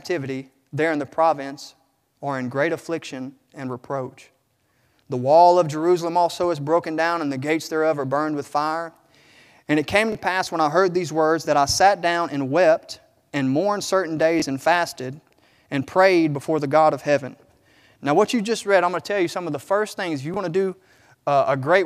captivity there in the province are in great affliction and reproach. The wall of Jerusalem also is broken down, and the gates thereof are burned with fire. And it came to pass when I heard these words that I sat down and wept and mourned certain days and fasted and prayed before the God of heaven. Now, what you just read, I'm going to tell you some of the first things. If you want to do uh, a great